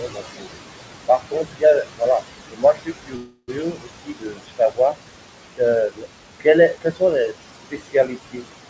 chances d'en trouver. Par contre, il y a, voilà. Mais moi, je suis curieux aussi de savoir euh, le- quelle est- quelles sont les spécialités,